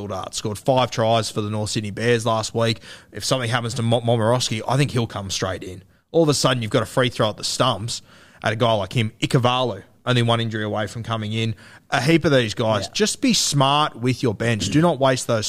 Gildart, scored five tries for the North Sydney Bears last week. If something happens to Momorowski, I think he'll come straight in. All of a sudden, you've got a free throw at the stumps at a guy like him. Ikuvalu only one injury away from coming in. A heap of these guys. Yeah. Just be smart with your bench. Do not waste those